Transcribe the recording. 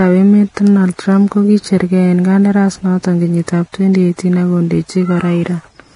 emeet Donald Trump kokicheer kee en kandaras noton kenyitab 2018 ak kondechi koraa Iran